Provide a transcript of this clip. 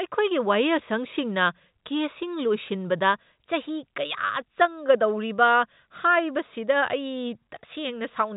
ꯑꯩꯈꯣꯏꯒꯤ ꯋꯥꯌꯦꯜꯁꯪꯁꯤꯡꯅ ꯀꯦꯁꯁꯤꯡ ꯂꯣꯏꯁꯤꯟꯕꯗ ꯆꯍꯤ ꯀꯌꯥ ꯆꯪꯒꯗꯧꯔꯤꯕ ꯍꯥꯏꯕꯁꯤꯗ ꯑꯩ ꯇꯁꯦꯡꯅ ꯁꯥꯎꯅꯤꯡꯏ